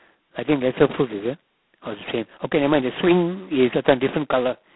I think they sell fruits is it oh the same okay never mind the swing is this one different colour